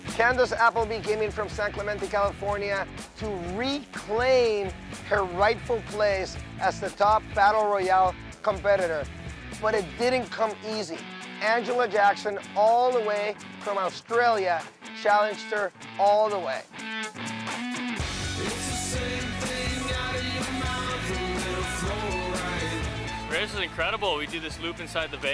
Candice Appleby came in from San Clemente, California to reclaim her rightful place as the top Paddle Royale competitor. But it didn't come easy. Angela Jackson all the way from Australia challenged her all the way. This is incredible. We do this loop inside the bay